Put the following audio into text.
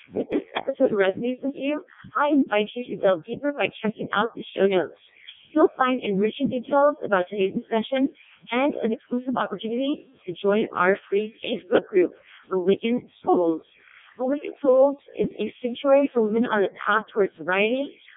If this episode resonates with you, I invite you to delve deeper by checking out the show notes. You'll find enriching details about today's discussion and an exclusive opportunity to join our free Facebook group, Awaken Souls. Awaken Souls is a sanctuary for women on a path towards sobriety,